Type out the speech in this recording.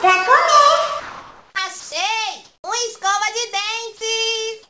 pra comer.